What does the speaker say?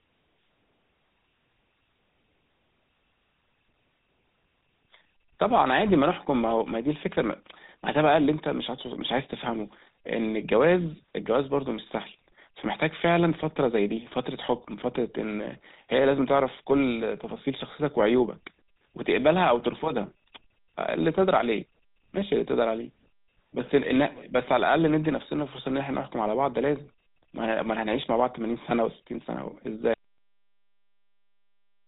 طبعا عادي ما نحكم ما هو ما دي الفكره ما, ما ده بقى اللي انت مش عايز مش عايز تفهمه ان الجواز الجواز برضو مش سهل فمحتاج فعلا فتره زي دي فتره حكم فتره ان هي لازم تعرف كل تفاصيل شخصيتك وعيوبك وتقبلها او ترفضها اللي تقدر عليه ماشي اللي تقدر عليه بس إن بس على الاقل ندي نفسنا فرصه ان احنا نحكم على بعض ده لازم ما ما هنعيش مع بعض 80 سنه و60 سنه و- ازاي